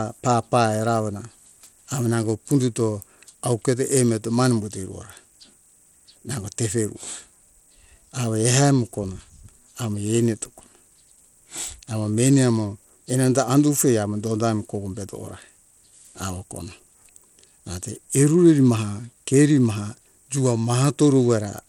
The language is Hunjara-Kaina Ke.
tapae raona amo nango purito auketo err meto manu umbuto ihora nango tifeu awo ehamu kona ami ani tukona awo meni amo ananda andu fe amo donda kohum beto ora awo kona ate iru riri maha keri maha tua maha turu wera